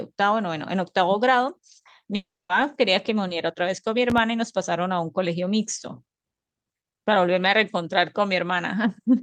octavo, noveno, en octavo grado, mi papá quería que me uniera otra vez con mi hermana y nos pasaron a un colegio mixto para volverme a reencontrar con mi hermana.